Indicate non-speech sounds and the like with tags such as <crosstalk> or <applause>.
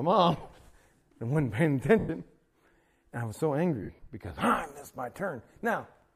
mom, <laughs> and wasn't paying attention. And I was so angry because ah, I missed my turn. Now,